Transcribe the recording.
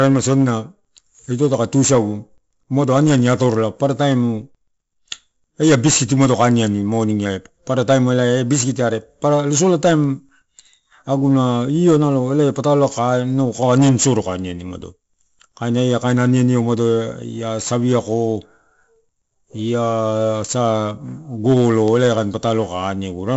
raremasodina ito taka tusagu umado aniani atorola paparataim eh ia biscuit umado kai aniani morning ai paparataim eh biscuit are losola taim aguna io nalo elai a- aniani soro kai aniani, kaina eh kain aniani umado eh ia sovioko ia sa golo elai ia pataloua kai aniegu